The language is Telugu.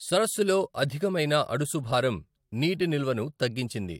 సరస్సులో అధికమైన అడుసు భారం నీటి నిల్వను తగ్గించింది.